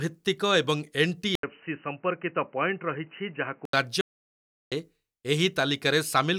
ରାଜ୍ୟଭିତ୍ତିକ ଏବଂ ଏନ୍‌.ଟି.ଏଫ୍‌.ସି. ସଂପର୍କୀତ ପଏଣ୍ଟ ରହିଛି ଯାହାକୁ ରାଜ୍ୟମାନେ ଏହି ତାଲିକାରେ ସାମିଲ